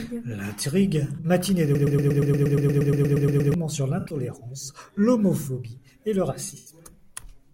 L'intrigue, mâtinée de questionnement sur l'intolérance, l'homophobie et le racisme.